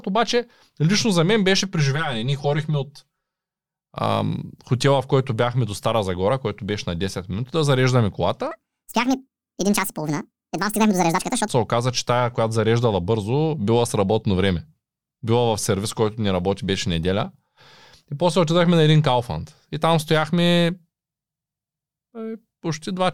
обаче лично за мен беше преживяване. Ние хорихме от ам, хотела, в който бяхме до Стара Загора, който беше на 10 минути, да зареждаме колата. Стояхме един час и половина. Едва стигнахме до зареждачката, защото се оказа, че тая, която зареждала бързо, била с работно време. Била в сервис, който ни работи, беше неделя. И после отидахме на един Калфанд. И там стояхме е, почти 2